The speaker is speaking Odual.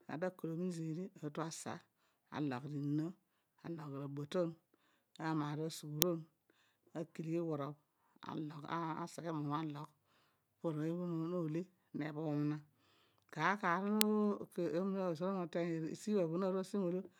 ana ta kolomi zeedi atu asa alogh ni ina alogh eboton asa asughuron akir worobh aseghe mnnu alogh pa arooy obho le neebhum kar ilo ana uteeny ebha bho naru asi molo